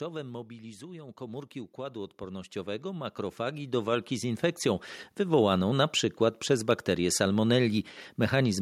mobilizują komórki układu odpornościowego makrofagi do walki z infekcją wywołaną na przykład przez bakterię salmonelli. Mechanizm